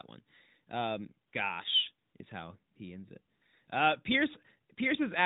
one. Um, gosh, is how he ends it. Uh, Pierce Pierce's